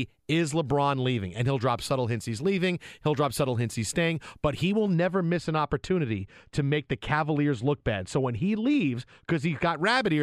is LeBron leaving? And he'll drop subtle hints he's leaving. He'll drop subtle hints he's staying, but he will never miss an opportunity to make the Cavaliers look bad. So when he leaves, because he's got rabbit ears